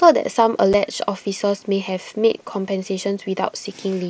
that some alleged officers may have made compensations without seeking